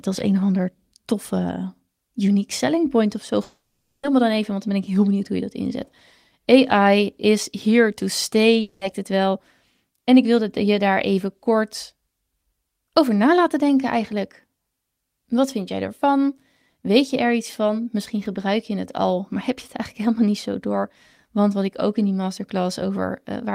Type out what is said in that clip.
het als een of ander toffe unique selling point of zo mail me dan even, want dan ben ik heel benieuwd hoe je dat inzet. AI is here to stay, lijkt het wel. En ik wilde je daar even kort over na laten denken eigenlijk. Wat vind jij ervan? Weet je er iets van? Misschien gebruik je het al, maar heb je het eigenlijk helemaal niet zo door. Want wat ik ook in die masterclass over, eh, waar